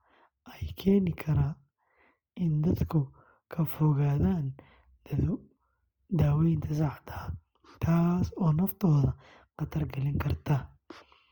ayaa keeni kara in dadku ka fogaadaan daaweynta saxda ah, taasoo naftooda khatar gelin karta.